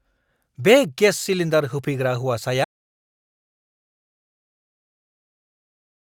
बे gas cylinder होफैग्रा हौवासाया